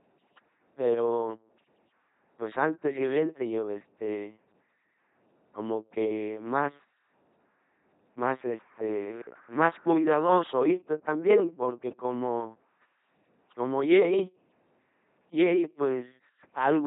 pero pues antes ye gente yʉp este como que mas mas este cuidadoso itʉ tambien porque como como yei yei pues